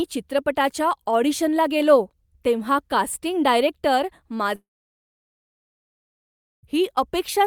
चित्रपटाच्या ऑडिशनला गेलो, तेव्हा कास्टिंग डायरेक्टर माझा ही अपेक्षाच